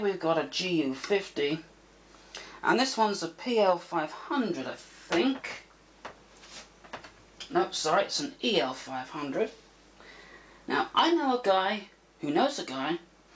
we've got a GU50, and this one's a PL500, I think. No, sorry, it's an EL500. Now, I know a guy who knows a guy